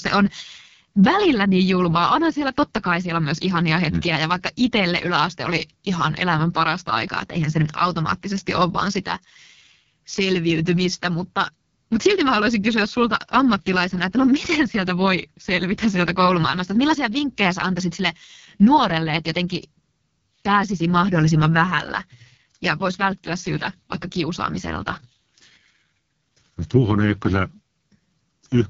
se on välillä niin julmaa. Onhan siellä totta kai siellä myös ihania hetkiä mm. ja vaikka itselle yläaste oli ihan elämän parasta aikaa, että eihän se nyt automaattisesti ole vaan sitä selviytymistä, mutta, mutta silti mä haluaisin kysyä sulta ammattilaisena, että no miten sieltä voi selvitä sieltä koulumaailmasta? Että millaisia vinkkejä sä antaisit sille nuorelle, että jotenkin pääsisi mahdollisimman vähällä ja voisi välttyä siltä vaikka kiusaamiselta? No, tuohon ei ole kyllä